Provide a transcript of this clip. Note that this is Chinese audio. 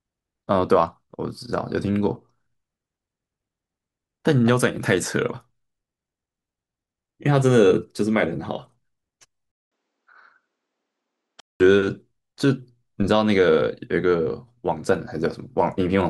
哦，对啊，我知道，有听过。但饮料站也太扯了吧？因为它真的就是卖的很好，就我觉得，就你知道那个有一个网站还是叫什么网影评网